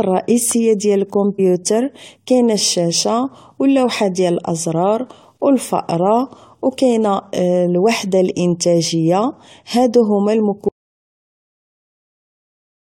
الرئيسية ديال الكومبيوتر كاينة الشاشة و اللوحة ديال الازرار و الفأرة و كاينة الوحدة الانتاجية هادو ما المكونات